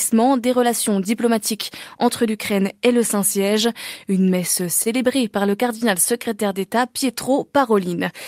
des relations diplomatiques entre l'Ukraine et le Saint-Siège, une messe célébrée par le cardinal secrétaire d'État Pietro Parolin.